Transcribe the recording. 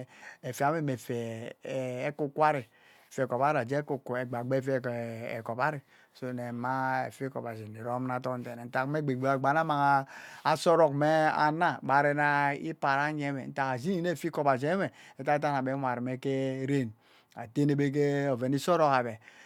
efia nwee me afia ee Ekwu kwu ari, efia we egop ari ajie ekwu kwu egba gba egop so nne mma efia ikobashi ntat me gha Egbi we agbage a mmang asorok me anao be are dai ipa danye ntat edai dai agbe nwa vume ke den ateme ke oven isorok agbe